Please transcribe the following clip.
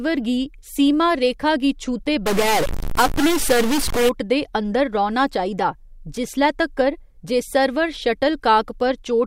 गी सीमा रेखा गी छूह्‌‌‌ते बगैर अपने सर्विस कोर्ट दे अंदर रौह्‌‌‌ना चाहिदा, जिसलै तक्कर जे सर्वर शटलकाक पर चोट